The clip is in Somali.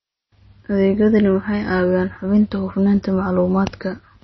Adeegyadani waxay caawiyaan hubinta hufnaanta macluumaadka.